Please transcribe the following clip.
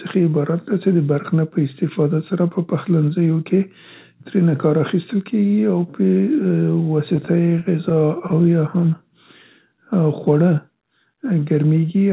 څخه عبارت دی څه د برق نه په استفاده سره په پخلنځيو کې ترینه کار اخیستل کیګي او پې واسطه یې هم غذا او یا هم خواړه ګرمیګي